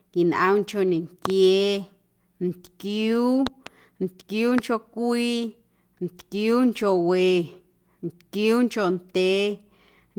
nquinꞌoomncho ñenquiee, ntquiuu, ntquiuuncho cwii, ntquiuuncho we, ntquiuuncho ndyee,